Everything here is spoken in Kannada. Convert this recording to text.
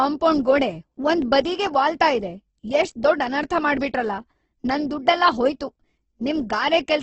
ಕಾಂಪೌಂಡ್ ಗೋಡೆ ಒಂದ್ ಬದಿಗೇ ವಾಲ್ತಾ ಇದೆ - ‌ಎಷ್ಟ್ ದೊಡ್ ಅನರ್ಥ ಮಾಡ್ಬಿಟ್ರಲ್ಲ! ನನ್ ದುಡ್ಡೆಲ್ಲ ಹೋಯ್ತು. ನಿಮ್ ಗಾರೆ ಕೆಲ್ಸ